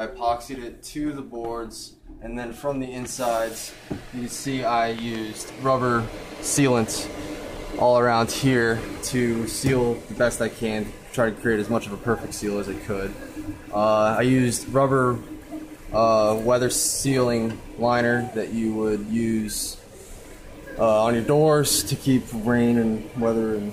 epoxied it to the boards, and then from the insides, you see I used rubber sealant all around here to seal the best I can, try to create as much of a perfect seal as I could. Uh, I used rubber uh, weather sealing liner that you would use uh, on your doors to keep rain and weather and